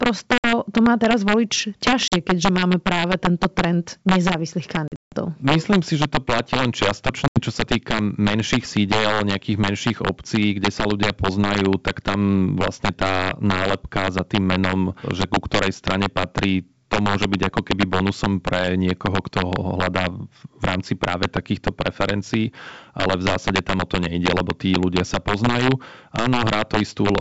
prosto to má teraz volič ťažšie, keďže máme práve tento trend nezávislých kandidátov. Myslím si, že to platí len čiastočne, čo sa týka menších sídel, nejakých menších menších obcí, kde sa ľudia poznajú, tak tam vlastne tá nálepka za tým menom, že ku ktorej strane patrí, to môže byť ako keby bonusom pre niekoho, kto ho hľadá v rámci práve takýchto preferencií, ale v zásade tam o to nejde, lebo tí ľudia sa poznajú. Áno, hrá to istú